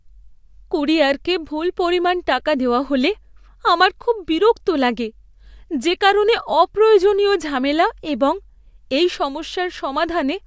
কুরিয়ারকে ভুল পরিমাণ টাকা দেওয়া হলে আমার খুব বিরক্ত লাগে যেকারণে অপ্রয়োজনীয় ঝামেলা এবং এই সমস্যার সমাধানে